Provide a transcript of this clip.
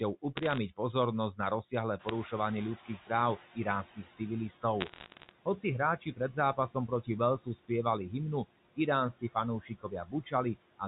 upriamiť pozornosť na rozsiahle porušovanie ľudských práv iránskych civilistov. Hoci hráči pred zápasom proti Velsu spievali hymnu, iránsky fanúšikovia bučali a